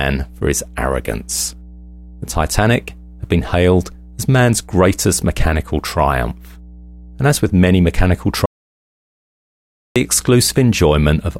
man for his arrogance. The Titanic have been hailed as man's greatest mechanical triumph. And as with many mechanical the exclusive enjoyment of